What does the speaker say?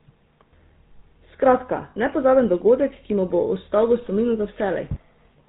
Skratka: "Nepozaben dogodek, ki mi bo ostal v spominu za vselej.